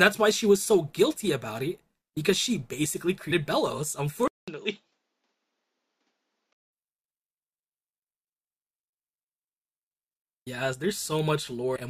that's why she was so guilty about it because she basically created Bellows, unfortunately. Yes, there's so much lore, and